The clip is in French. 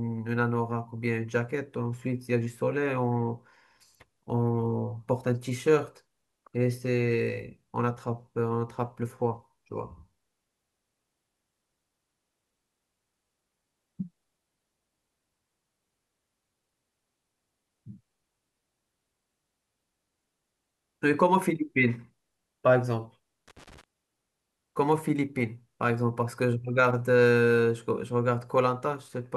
une, une anorak ou bien une jaquette. Ensuite, il y a du soleil. on, on porte un t-shirt et c'est, on attrape, on attrape le froid, tu vois. Mais comme aux Philippines, par exemple. Comme aux Philippines, par exemple, parce que je regarde, euh, je, je regarde koh je sais pas